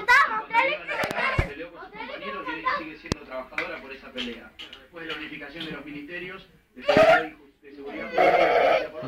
Cantamos, peleó con sus compañeros y hoy sigue siendo trabajadora por esa pelea. Después de la unificación de los ministerios, de seguridad, y de seguridad pública, por